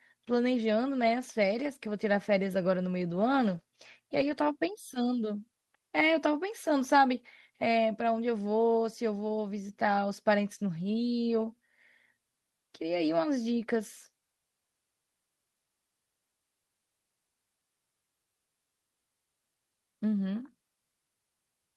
planejando, né, as férias, que eu vou tirar férias agora no meio do ano. E aí eu tava pensando, é, eu tava pensando, sabe, é, para onde eu vou, se eu vou visitar os parentes no Rio. Queria aí umas dicas. Uhum,